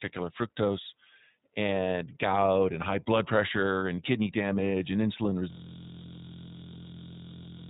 particular fructose and gout and high blood pressure and kidney damage and insulin know